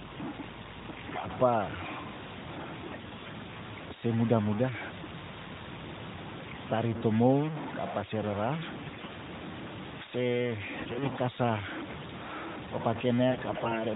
kaapa semuda muda tari to mou ka apa si rera se re mo kasa pepakean nea ka apa rei